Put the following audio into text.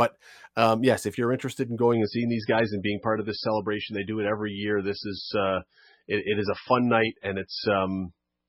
But um, yes, if you're interested in going and seeing these guys and being part of this celebration, they do it every year. This is uh, it, it is a fun night, and it's um,